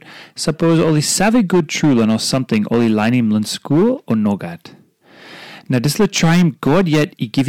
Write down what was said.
Suppose oli save good true on or something oli lining lun school or nogat. Na disla him God yet i give